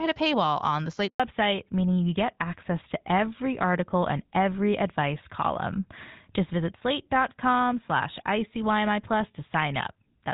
hit a paywall on the Slate website, meaning you get access to every article and every advice column. Just visit slate.com slash ICYMI plus to sign up. That's